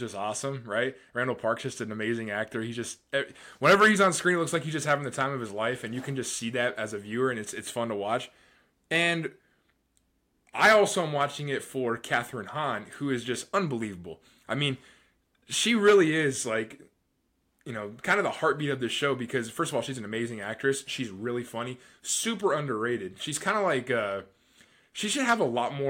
just awesome, right? Randall Park's just an amazing actor. He just eh, whenever he's on screen, it looks like he's just having the time of his life, and you can just see that as a viewer, and it's it's fun to watch. And I also am watching it for Kathryn Hahn, who is just unbelievable. I mean, she really is like you know, kind of the heartbeat of this show because first of all, she's an amazing actress. She's really funny, super underrated. She's kind of like uh, she should have a lot